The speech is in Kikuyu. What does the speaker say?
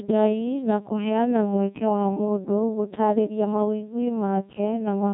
Ngai na kũheana mweke wa mũndũ gũtarĩria mawĩgwi make na